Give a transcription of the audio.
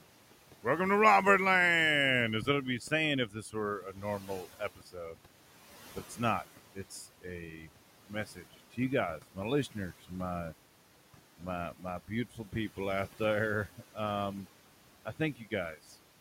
Welcome to Robert Land, is what I'd be saying if this were a normal episode, but it's not. It's a message to you guys, my listeners, my my my beautiful people out there. Um, I thank you guys,